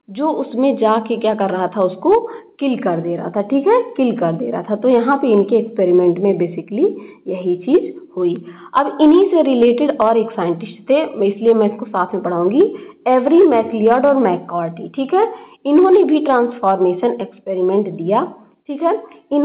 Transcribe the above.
जो उसमें जाके क्या कर रहा था उसको किल कर दे रहा था ठीक है किल कर दे रहा था तो यहाँ पे इनके एक्सपेरिमेंट में बेसिकली यही चीज़ हुई अब इन्हीं से रिलेटेड और एक साइंटिस्ट थे इसलिए मैं इसको साथ में पढ़ाऊँगी एवरी मैकलियड और मैकॉर्टी ठीक है इन्होंने भी ट्रांसफॉर्मेशन एक्सपेरिमेंट दिया ठीक है